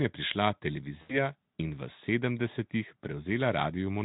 je prišla televizija in v sedemdesetih prevzela radiu